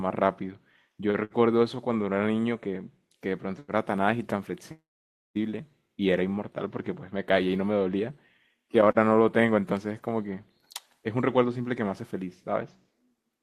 más rápido. Yo recuerdo eso cuando era niño que, que de pronto era tan ágil, tan flexible y era inmortal porque pues me caía y no me dolía, que ahora no lo tengo. Entonces es como que es un recuerdo simple que me hace feliz, ¿sabes?